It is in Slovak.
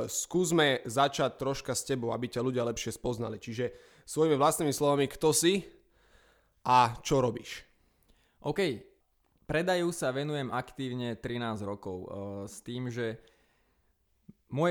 skúsme začať troška s tebou, aby ťa ľudia lepšie spoznali. Čiže svojimi vlastnými slovami, kto si a čo robíš? OK, predaju sa venujem aktívne 13 rokov e, s tým, že moje